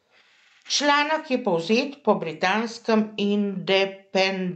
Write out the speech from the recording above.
Članek je povzet po britanskem Independentu.